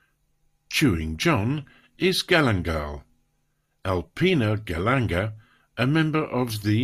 "Chewing John" is galangal, "Alpinia galanga" - a member of the